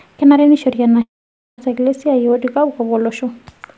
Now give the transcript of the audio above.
Kenare neishori enashe laasak lesia otii kopkop olosho.